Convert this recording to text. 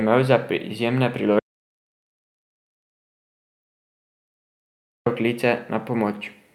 imel za izjemne priložnosti, klice na pomoč.